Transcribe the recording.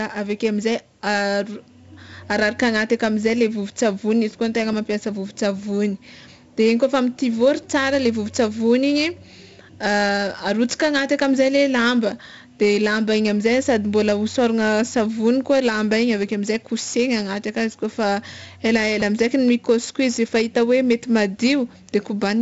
aveke amizay, araraka agnaty aka amizay le vovontsavony izy koa antegna mampiasa vovontsavony, de igny kôfa mitivôry tsara le vovontsavony igny de arotsaka agnaty aka amizay le lamba, de lamba igny amizay sady mbola hosôragna savony koa lamba igny aveke amizay kosehiny agnaty aka izy kôfa helahela amizay zay kny mikosoky izy efa hita hoe mety madio, de kobaniny